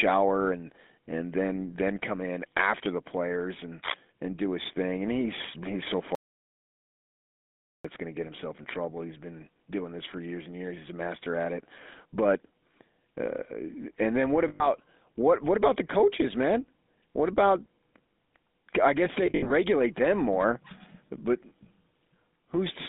shower and and then then come in after the players and and do his thing. And he's he's so far that's gonna get himself in trouble. He's been doing this for years and years. He's a master at it. But uh, and then what about what what about the coaches, man? What about? I guess they can regulate them more, but Who's to